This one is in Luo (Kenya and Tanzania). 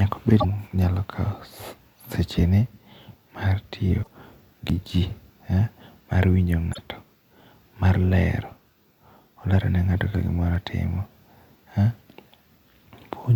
nyaka obed ng'ama nyalo kao seche ne mar tiyo gi ji, mar winjo ng'ato, mar lero. Olero ne ng'ato kaka gimoro otimo. Puonjo